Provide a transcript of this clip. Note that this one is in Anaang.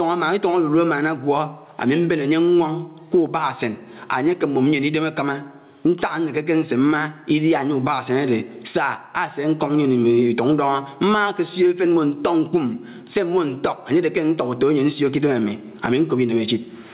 itọñg árùrù āmānāgwọ, ámibén ányé ñwọg ké ùbákásén, ányékémọm ñyién idém ákámá. Ñták ánékékésémá idia yé ùbákásén ádé sá, áséñkọk ñyién itọñg ùdọñọ. Mmákésiò éféd mmọ ntọk ñkùm, sé mmó ntọk, ányédé ké ntọk ùtòyén siò k’dém ámi. Áminkòp inéméchid,